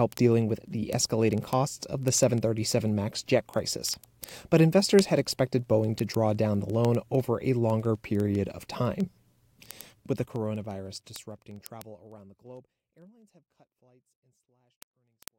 help dealing with the escalating costs of the 737 MAX jet crisis. But investors had expected Boeing to draw down the loan over a longer period of time. With the coronavirus disrupting travel around the globe, airlines have cut flights and slashed earnings